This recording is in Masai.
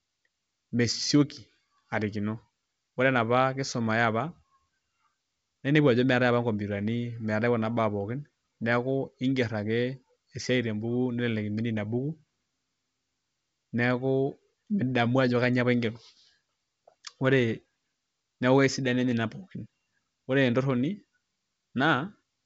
mesioki arikino. Ore enapa kisuma eapa naa inepu ajo metai apa inkompitani, meetai kuna baa pookin neeku iiger ake esiai tembuku nelelek iminie inabuku neeku midamu ajo kanyio apa igero. Ore sidano enye naa nena pookin, ore entoroni enye naa